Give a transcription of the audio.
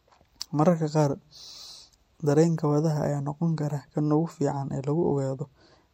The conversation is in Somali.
Mararka qaar, dareenka wadaha ayaa noqon kara kan ugu fiican ee lagu ogaado